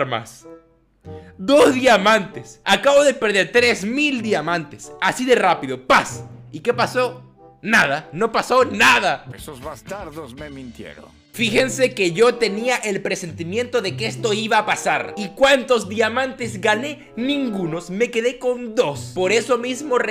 más. Dos diamantes. Acabo de perder 3.000 diamantes. Así de rápido. Paz. ¿Y qué pasó? Nada. No pasó nada. Esos bastardos me mintieron. Fíjense que yo tenía el presentimiento de que esto iba a pasar ¿Y cuántos diamantes gané? Ningunos, me quedé con dos Por eso mismo